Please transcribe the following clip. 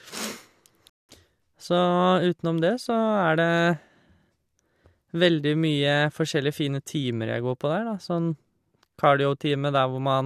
Så utenom det så er det veldig mye forskjellige fine timer jeg går på der, da, sånn cardio-time der hvor man